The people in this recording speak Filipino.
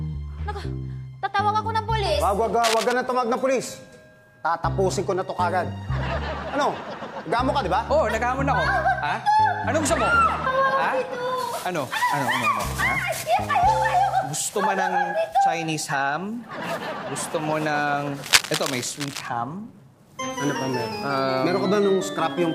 tawag ako ng polis. Wag, wag, wag, wag ka na tumag ng polis. Tatapusin ko na to kagad. Ano? Nagamo ka, di ba? Oo, oh, na ako. Ha? Ano gusto mo? Ha? Ano? Ano? Ano? ano? Ha? Gusto mo ng Chinese ham? Gusto mo ng... Ito, may sweet ham? Ano pa meron? Um, meron ka ba nung scrap yung